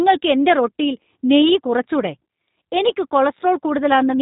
നിങ്ങൾക്ക് എന്‍റെ റൊട്ടിയിൽ നെയ്യ് കുറച്ചൂടേ ? എനിക്ക് കൊളസ്ട്രോൾ കൂടുതലാന്നു